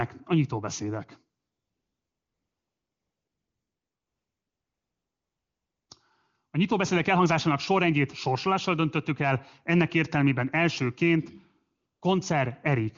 a nyitóbeszédek. A nyitóbeszédek elhangzásának sorrendjét sorsolással döntöttük el, ennek értelmében elsőként Koncer Erik